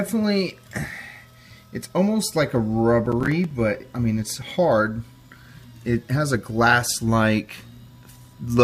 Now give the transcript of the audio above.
definitely, it's almost like a rubbery, but I mean it's hard. It has a glass-like look